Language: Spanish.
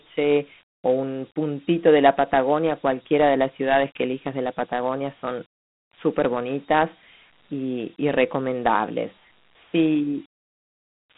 o un puntito de la Patagonia. Cualquiera de las ciudades que elijas de la Patagonia son súper bonitas y, y recomendables. Sí,